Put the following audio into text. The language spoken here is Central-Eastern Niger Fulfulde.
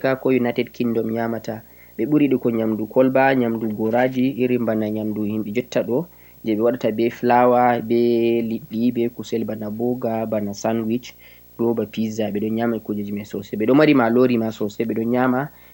ko United Kingdom nyamata ɓe ɓuri yiɗugo kolba nyamdu go'raji, irin bana nyamdu himɓe jotta ɗo, je ɓe watta be flour, be liɗɗi, be kusel bana burger, bana sandwich ɗo ba pizza ɓeɗo nyama kujeji mai sosai, ɓe ɗo mari malori ma sosai, ɓeɗo nyama